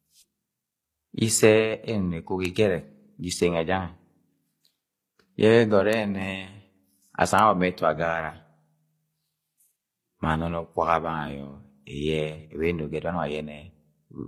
issẹ ẹnọng ni ekogi gerek ga ise nwe jange yẹ ẹgọnö ẹrẹ asang yẹ awa ma etu agagara ma anọnọ ukwa abang ayọ eye yẹ ewe eno ga ẹdudu ye anọng ayẹnẹ